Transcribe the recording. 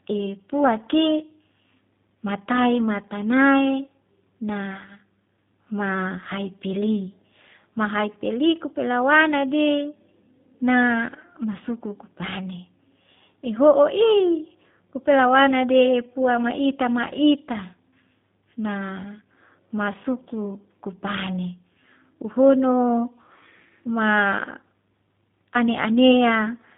e pua ke matae matanae na ma haipili mahaipeliku pelawana de na masuku kupane eho'i kupelawana de pua ma'ita ma'ita na masuku kupane uhono ma ane anea